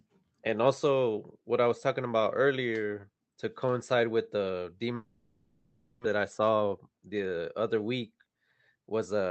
and also what I was talking about earlier to coincide with the Demon that I saw the other week was